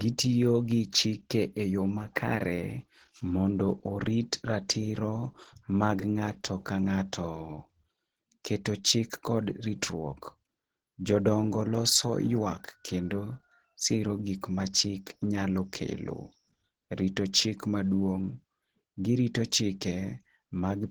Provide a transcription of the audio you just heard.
gitiyo gi chike e yoo makare, mondo orit ratiro mag ng'ato ka ng'ato. Keto chik kod ritruok: jodongo loso yuak kendo siro gik machik nyalo kelo. Rito chik maduong' :girito chike mag